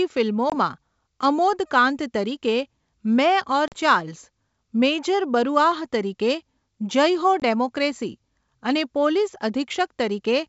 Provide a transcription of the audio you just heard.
ફિલ્મોમાં અમોદ કાંત તરીકે 'Main Aur Charles', major Baruah તરીકે 'જય હો ડેમોક્રેસી' અને પોલીસ અધિક્ષક તરીકે